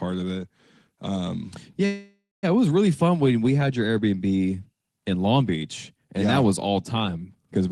part of it. Um, yeah, it was really fun when we had your Airbnb in Long Beach, and yeah. that was all time because